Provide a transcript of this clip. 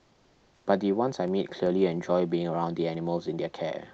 but the ones I meet clearly enjoy being around the animals in their care